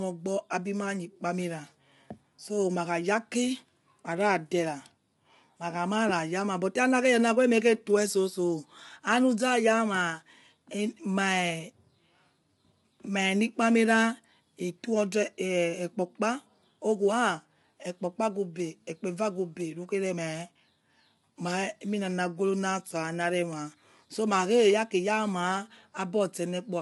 normeogbor abimanie ikpamera so̱ makha̱ ya̱ aki ara̱de̱ra akhama rayamah but anakheyawa emekhetu̱we̱ tsoso aniwhozayama̱ mai eni kpamerah two hundred okpa̱ okpa̱ ovwa̱ ekpa̱ evagube̱ rukje̱remai̱ emina ugoro natso na̱ rema̱ so̱ ma kha̱ ge̱ rwma̱ abotsenekpo ukha